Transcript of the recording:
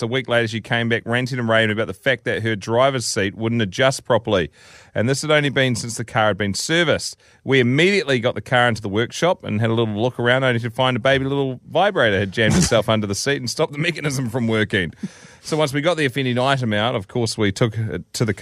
A week later, she came back ranting and raving about the fact that her driver's seat wouldn't adjust properly. And this had only been since the car had been serviced. We immediately got the car into the workshop and had a little look around, only to find a baby little vibrator had jammed itself under the seat and stopped the mechanism from working. So once we got the offending item out, of course, we took it to the